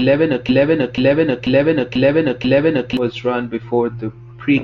eleven was run before the